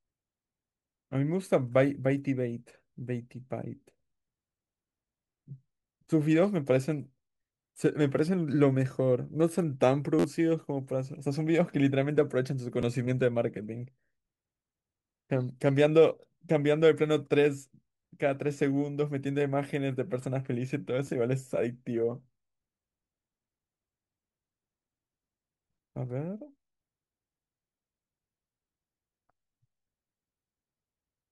A mí me gusta Bai- Baitybait, Baitybait. Sus videos me parecen Se- me parecen lo mejor. No son tan producidos como para hacer- O sea, son videos que literalmente aprovechan su conocimiento de marketing. Cam- cambiando, cambiando de plano tres, cada tres segundos, metiendo imágenes de personas felices y todo eso, igual es adictivo. A ver.